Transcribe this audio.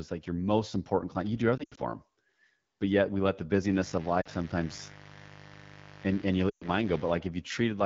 was like your most important client, you do everything for them. But yet we let the busyness of life sometimes and and you let mind go. But like if you treated